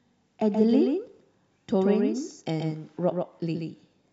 Adelia Torrence and Robley